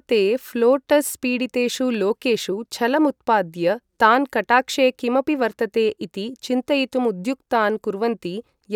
ते फ्लोटर्स् पीडितेषु लोकेषु छलमुत्पाद्य तान् कटाक्षे किमपि वर्तते इति चिन्तयितुमुद्युक्तान् कुर्वन्ति